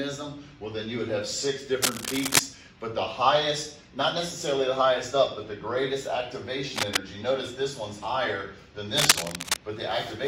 mechanism, well, then you would have six different peaks but the highest, not necessarily the highest up, but the greatest activation energy, notice this one's higher than this one, but the activation